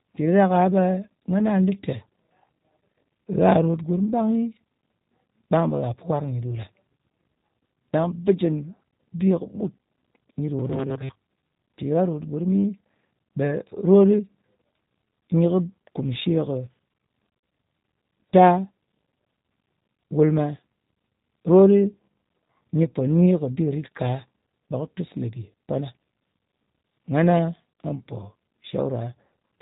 Mpì ɗa ɗak-a ɓe nga nga na lɨ tè gha ròt gurm ɓangnɨ ɓe gha pɨ warng nyi ɗo ɗa. Ɗang bɨjɨm bi kɨɓut nyi ɗo rot ɗɨ gàk. Mpi gha ròt gurmmi, ɓe rot ɗɨ kùmshe kɨ, ta gulma. Rot ɗɨ nyɨ pò ni kɨ bi ritka, ɓe kɨ tus lebe pwana. Ngana nga pò shawra